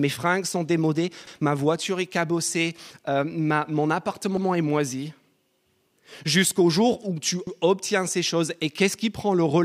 mes fringues sont démodées, ma voiture est cabossée, euh, mon appartement est moisi. Jusqu'au jour où tu obtiens ces choses, et qu'est-ce qui prend le relais